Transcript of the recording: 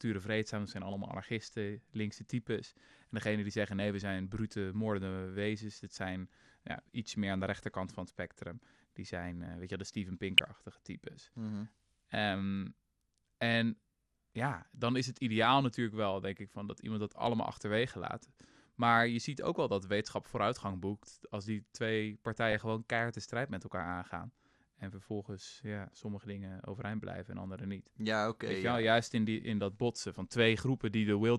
nature vreedzaam, dat zijn allemaal anarchisten, linkse types. En degene die zeggen nee, we zijn brute, moordende wezens, dat zijn ja, iets meer aan de rechterkant van het spectrum. Die zijn, eh, weet je, de Steven Pinker-achtige types. Mhm. Ehm, en ja, dan is het ideaal natuurlijk wel, denk ik, van dat iemand dat allemaal achterwege laat. Maar je ziet ook wel dat wetenschap vooruitgang boekt als die twee partijen gewoon keihard de strijd met elkaar aangaan. En vervolgens, ja, sommige dingen overeind blijven en andere niet. Ja, oké. Juist in, die, in dat botsen van twee groepen die de will